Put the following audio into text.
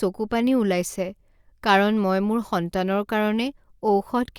চকুপানী ওলাইছে কাৰণ মই মোৰ সন্তানৰ কাৰণে ঔষধ